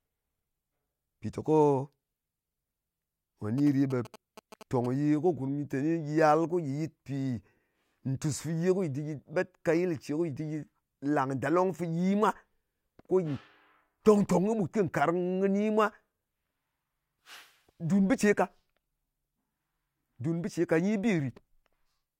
Mpìteko mwa ni ɗi, ɓe tòng ye ko gurm nyi yal ko gyɨ yit mpì ntùs fɨgyi go gyɨ met ka yɨl ce, ko gyɨ dɨm gyɨ làng dalong fɨgyi mwa, ko gyɨ tong kɨɓut kɨ nkarng kɨni mwa, dun bɨ ce ka. Dùn bi ce ka. Nyi bi rìt.